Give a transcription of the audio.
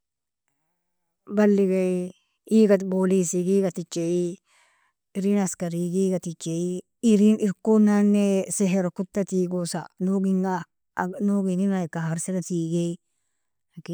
baligai bolisi gaigatiji erin askari gaigatiji erin irkonani sehera kota tigosa noginga nog erin agika harsida tigai lakin